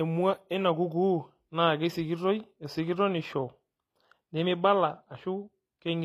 emwa eina kukuu naa keisikitoi esikutonisho nemeibala ashuu king'iro.